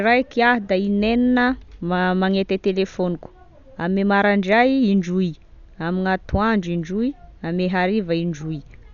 raiky aho de in'enina ma- magnety e telefôniko, ame maraindray indroy, ame gn'antoandro indroy, ame hariva indroy.